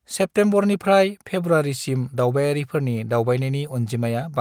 सेप्तेम्बरनिफ्राय फेब्रुवारिसिम दावबायारिफोरनि दावबायनायनि अनजिमाया